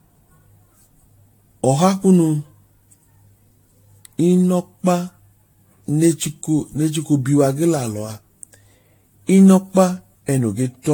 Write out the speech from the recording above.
Oha kunu unọkpa ne chiko biwa ge lalọ a inọkpa ẹnoo ge